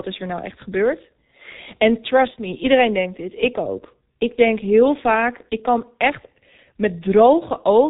is er nou echt gebeurd? En trust me, iedereen denkt dit, ik ook. Ik denk heel vaak, ik kan echt met droge